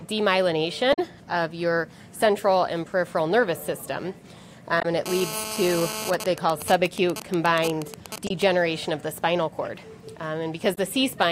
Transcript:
demyelination of your central and peripheral nervous system. Um, and it leads to what they call subacute combined degeneration of the spinal cord. Um, and because the C spine